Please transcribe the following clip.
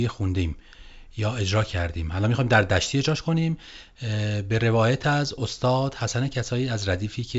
خوندیم یا اجرا کردیم حالا میخوایم در دشتی اجراش کنیم به روایت از استاد حسن کسایی از ردیفی